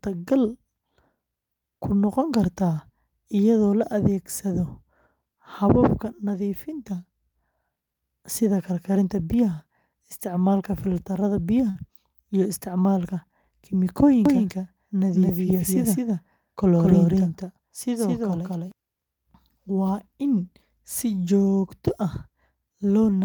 suurtagal ku noqon kartaa iyadoo la adeegsado hababka nadiifinta sida karkarinta biyaha, isticmaalka filtarrada biyaha, iyo isticmaalka kiimikooyinka nadiifiya sida koloriinta. Sidoo kale, waa in si joogto ah loo